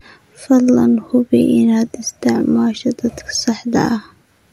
Fadlan hubi inaad isticmaasho qaabka saxda ah.